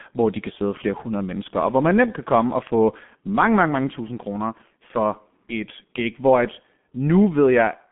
hvor de kan sidde flere hundrede mennesker, og hvor man nemt kan komme og få mange, mange, mange tusind kroner for et gig, hvor at nu ved jeg,